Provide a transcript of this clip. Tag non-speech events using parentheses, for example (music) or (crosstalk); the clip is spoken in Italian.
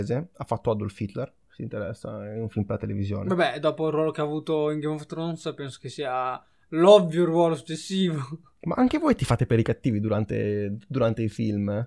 ha fatto Adolf Hitler, si interessa, è un film per la televisione. Vabbè, dopo il ruolo che ha avuto in Game of Thrones penso che sia l'ovvio ruolo successivo. (laughs) Ma anche voi ti fate per i cattivi durante, durante i film? Eh?